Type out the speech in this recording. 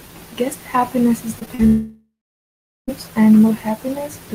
Guest happiness is dependent choice, animal happiness,